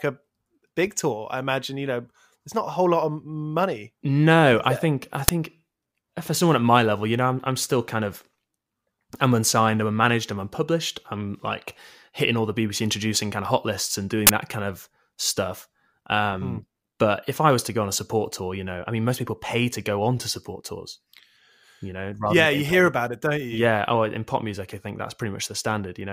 a big tour, I imagine you know it's not a whole lot of money. No, I think I think for someone at my level, you know, I'm, I'm still kind of I'm unsigned, I'm unmanaged, I'm unpublished, I'm like hitting all the BBC introducing kind of hot lists and doing that kind of stuff. Um, mm. But if I was to go on a support tour, you know, I mean, most people pay to go on to support tours you know. Yeah, you hear pop. about it, don't you? Yeah. Oh, in pop music, I think that's pretty much the standard, you know.